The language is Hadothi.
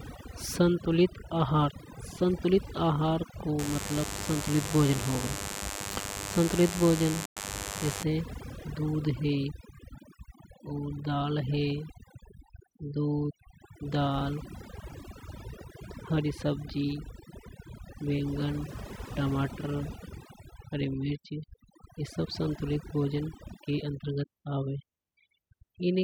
संतुलित आहार संतुलित आहार को मतलब संतुलित भोजन होवे। संतुलित भोजन जैसे दूध हे दाल है। दूध दाल हरि सब्जी बैंगन टमाटर हरि मिर्च ये सब संतुलित भोजन के अंतर्गत आवे। इने